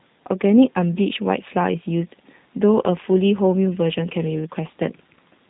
organic unbleached white flour is used though A fully wholemeal version can be requested